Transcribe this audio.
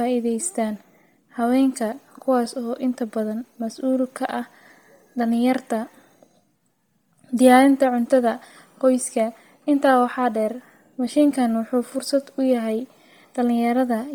diyarinta cuntada qoyska, wuxuu fursada uyahay